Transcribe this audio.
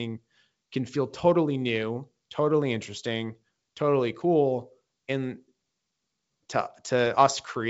can feel totally new, totally interesting, totally cool, and to to us